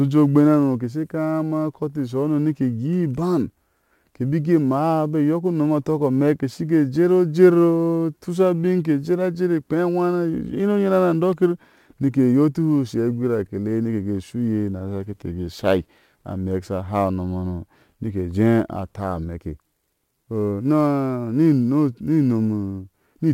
u jé ogbén hano, ke she kama a kóti ishɔano mike gui ibam. kebik emmaa ke jé yok unom a tɔ amɛk ke shi ge her o jer o, tushabin ke jer a jer ke kpea nuhár ni e nyiro nyirá ni an dokir, nike yoti hu ushe a gwira akele ni ke ge shu iiye nasar ke té ke ge shai ame sha ha unom hano nike ke jé a taa a améke tɔ ni a na nome, ni